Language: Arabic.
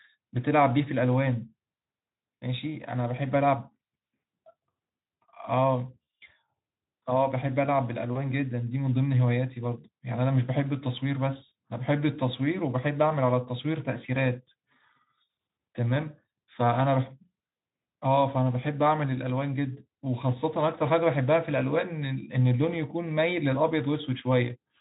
بتلعب بيه في الألوان ماشي أنا بحب ألعب آه اه بحب ألعب بالألوان جدا دي من ضمن هواياتي برضو يعني أنا مش بحب التصوير بس أنا بحب التصوير وبحب أعمل على التصوير تأثيرات تمام فأنا بح... اه فأنا بحب أعمل الألوان جدا وخاصة أكتر حاجة بحبها في الألوان إن إن اللون يكون مايل للأبيض وأسود شوية